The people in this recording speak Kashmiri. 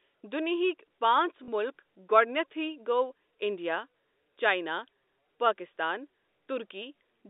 دنیٖہٕکۍ پانٛژھ مُلک گۄڈنیتھٕے گوٚو انڈیا، چاینا، پٲکِستان ، تُرکی،